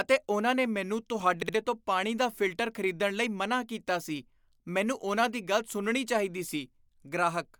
ਅਤੇ ਉਨ੍ਹਾਂ ਨੇ ਮੈਨੂੰ ਤੁਹਾਡੇ ਤੋਂ ਪਾਣੀ ਦਾ ਫਿਲਟਰ ਖ਼ਰੀਦਣ ਲਈ ਮਨ੍ਹਾਂ ਕੀਤਾ ਸੀ ਮੈਨੂੰ ਉਨ੍ਹਾਂ ਦੀ ਗੱਲ ਸੁਣਨੀ ਚਾਹੀਦੀ ਸੀ ਗ੍ਰਾਹਕ